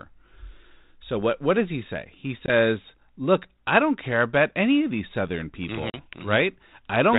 So what what does he say? He says look, I don't care about any of these Southern people, mm-hmm, mm-hmm. right? I don't